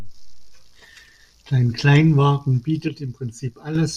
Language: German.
Dein Kleinwagen bietet im Prinzip alles,